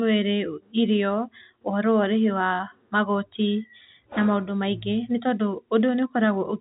mwĩrĩ, irio, ũhoro wa ũrĩhi wa magoti na maũndũ maingĩ nĩ tondũ ũndũ ũyũ nĩũkora